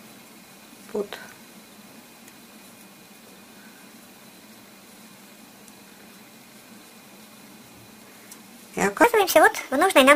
Вот. И оказываемся вот в нужной нам